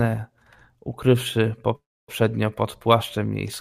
ukrywszy poprzednio pod płaszczem jej